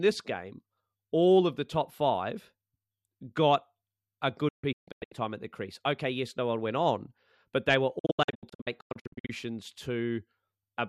this game, all of the top five got a good piece of batting time at the crease. Okay, yes, no one went on, but they were all able to make contributions to a,